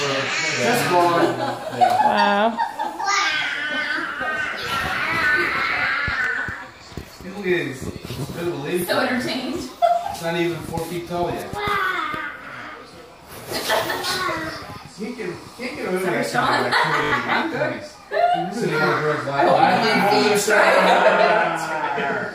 Just gone. Wow. People get so entertained. It's not even four feet tall yet he can he can move that time like 20 minutes. Sitting on the like, oh,